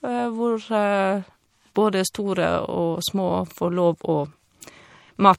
Hvor både store og små får lov å mate